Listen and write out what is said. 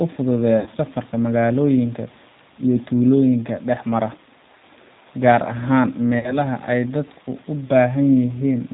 u fududeeya safarka magaalooyinka iyo tuulooyinka dhex mara, gaar ahaan meelaha ay dadku u baahan yihiin